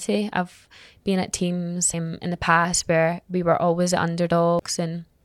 I've been at teams um, in the past where we were always underdogs, and